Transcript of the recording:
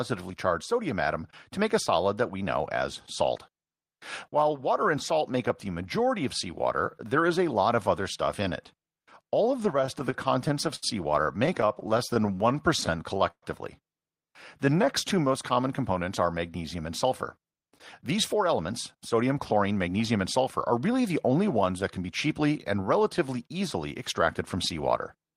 positively charged sodium atom to make a solid that we know as salt. While water and salt make up the majority of seawater, there is a lot of other stuff in it. All of the rest of the contents of seawater make up less than 1% collectively. The next two most common components are magnesium and sulfur. These four elements, sodium, chlorine, magnesium, and sulfur, are really the only ones that can be cheaply and relatively easily extracted from seawater.